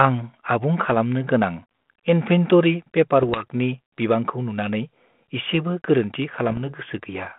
आं आबुं खालामनो गोनां इनभेन्टरि पेपारवर्कनि बिबांखौ नुनानै इसेबो गोरोन्थि खालामनो गोसो गैया।